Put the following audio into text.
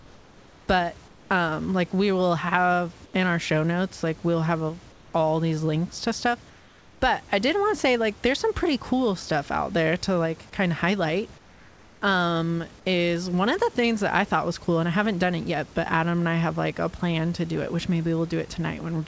But um, like we will have in our show notes, like we'll have a, all these links to stuff. But I did want to say like there's some pretty cool stuff out there to like kind of highlight. Um, is one of the things that I thought was cool, and I haven't done it yet, but Adam and I have like a plan to do it, which maybe we'll do it tonight when we're